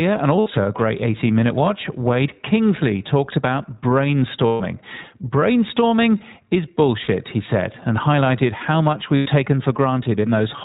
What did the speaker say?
and also a great 18 minute watch, Wade Kingsley talked about brainstorming. Brainstorming is bullshit, he said, and highlighted how much we've taken for granted in those